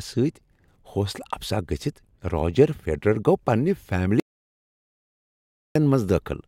سۭتۍ حوصلہٕ افزا گژھتھ، راجر فیڈرر گوو پننِہ فیملی منٛز دٲخل۔